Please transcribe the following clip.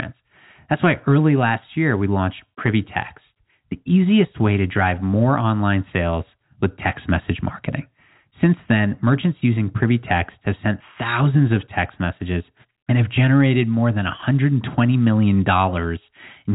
brands. That's why early last year we launched Privy Text, the easiest way to drive more online sales with text message marketing. Since then, merchants using Privy Text have sent thousands of text messages and have generated more than $120 million in